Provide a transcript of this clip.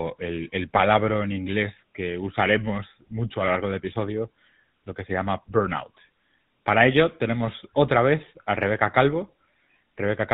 el, el palabra en inglés que usaremos mucho a lo largo del episodio, lo que se llama burnout. Para ello tenemos otra vez a Rebeca Calvo. Rebeca